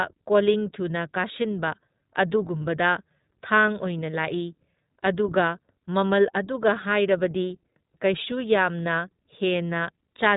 calling ꯊꯨꯅ ꯀꯥꯁꯤꯟꯕ ꯑꯗꯨꯒꯨꯝꯕꯗ ꯊꯥꯡ ꯑꯣꯏꯅ ꯂꯥꯛꯢ, ꯑꯗꯨꯒ ꯃꯃꯜ ꯑꯗꯨꯒ ꯍꯥꯏꯔꯕꯗꯤ ꯀꯩꯁꯨ ꯌꯥꯝꯅ ꯍꯦꯟꯅ